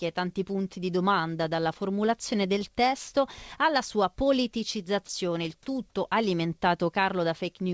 tanti punti punti di domanda, dalla formulazione del testo alla sua politicizzazione, il tutto alimentato, Carlo, da fake